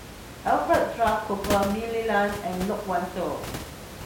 Alfred Duff Cooper Mah Li Lian and Loke Wan Tho